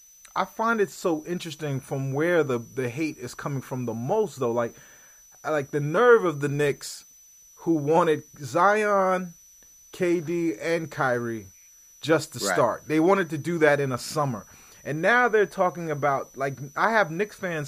I find it so interesting from where the the hate is coming from the most though. Like like the nerve of the Knicks who wanted Zion, KD, and Kyrie just to right. start. They wanted to do that in a summer. And now they're talking about like I have Knicks fans